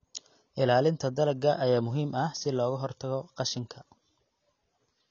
Ilaalinta dalagga ayaa muhiim ah si looga hortago qashinka.